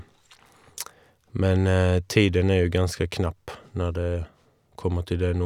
Men tiden er jo ganske knapp når det kommer til det